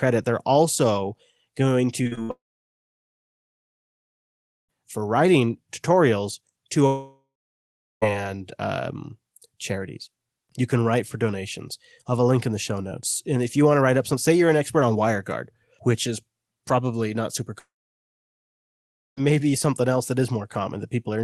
credit, they're also going to for writing tutorials to and um, charities. You can write for donations. I'll have a link in the show notes. And if you want to write up some, say you're an expert on WireGuard, which is probably not super maybe something else that is more common that people are